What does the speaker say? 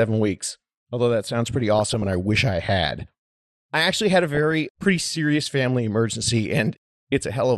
seven weeks. Although that sounds pretty awesome, and I wish I had. I actually had a very, pretty serious family emergency, and it's a hell of